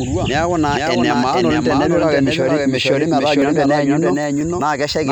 emurua. Neeku naa ene maana oleng' tenepiki kake mishori mishori metaanyuno amu teneyanyuno neshaki